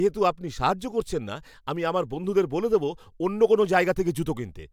যেহেতু আপনি সাহায্য করছেন না, আমি আমার বন্ধুদের বলে দেবো অন্য কোনও জায়গা থেকে জুতো কিনতে।